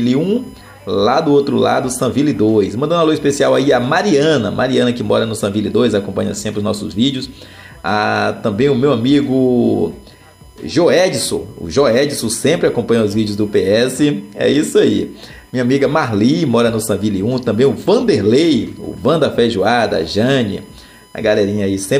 1, lá do outro lado, Sanville 2. Mandando um alô especial aí a Mariana, Mariana que mora no Sanville 2, acompanha sempre os nossos vídeos a, também o meu amigo Joedson. O Joedson sempre acompanha os vídeos do PS. É isso aí. Minha amiga Marli, mora no Sanville 1. Também o Vanderlei, o Vanda Feijoada, a Jane. A galerinha aí sempre